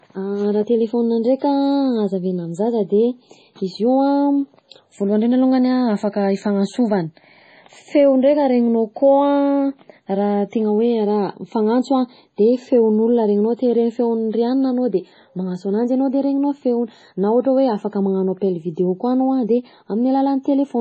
Raha telefaonina ndreka hazavainao amin'ny zaza de izy io an voalohany indrindra alongany an, afaka hifagnasovana feo ndreka regninao akao an, raha tegna hoe araha mifagnatso an, de feo'olona regninao, te aregny feo'ny rianona anao de magnaso ananjy ano de l regninao feony, na ohatra hoe afaka magnano appel video koa anao de amin'ny alala'ny telefaonina,